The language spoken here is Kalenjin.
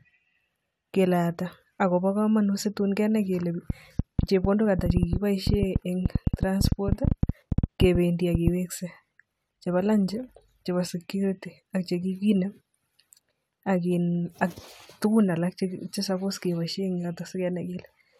kele ata. Akobo kamanut situn kenai kele chepkondok ata chekikiboishe eng' transport kebendii ak keweksei chebo lunchi ak chebo security ak chekiginem. Ak tugun alak che suppose keboishe eng yoto sigenai kele